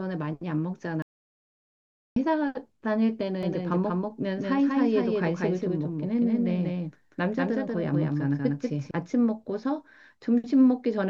전에 많이 안 먹잖아. 회사 다닐 때는 이제 밥 먹는 사이사이에도 간식을 좀 먹긴 했는데 남자들은 거의 안 먹잖아. 그치? 아침 먹고서 점심 먹기 전에